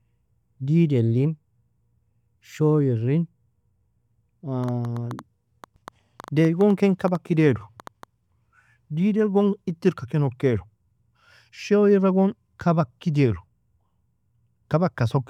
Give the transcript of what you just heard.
didai lin, shoyer'in, day gon ken kabak ideri, didail gon ittirk ken ukairu, shoyera gon kabak ideru, Kabaka sokiruk